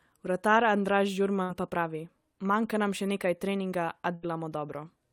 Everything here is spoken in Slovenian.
Vratar Andraž Žurman pa pravi: "Manjka nam še nekaj treninga, a delamo dobro.